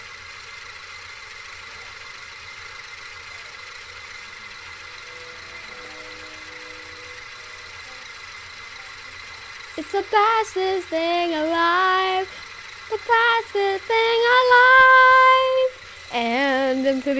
the fastest thing alive, the fastest thing alive, and